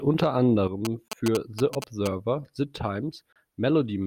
unter anderem für "The Observer", "The Times", "Melody